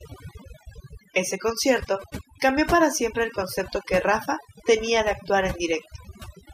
Ese concierto cambió para siempre el concepto que Rafa tenía de actuar en directo.